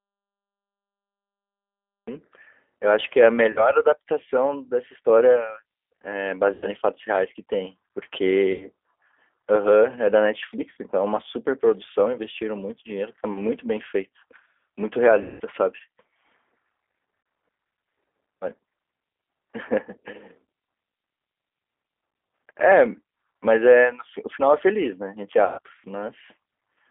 Eu acho que é a melhor adaptação dessa história é, baseada em fatos reais que tem, porque aham, é da Netflix, então é uma super produção, investiram muito dinheiro, tá muito bem feito, muito realista, sabe? É, mas é no fi- o final é feliz, né? Entre aspas, mas